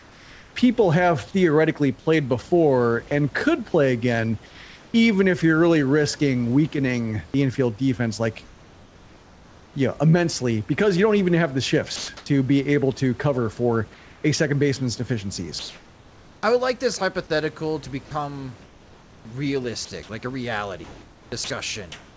people have theoretically played before and could play again, even if you're really risking weakening the infield defense like you know immensely because you don't even have the shifts to be able to cover for a second baseman's deficiencies. I would like this hypothetical to become realistic, like a reality discussion